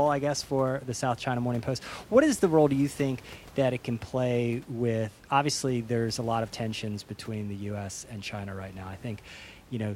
I guess, for the South China Morning Post. What is the role do you think that it can play with? Obviously, there's a lot of tensions between the U.S. and China right now. I think, you know,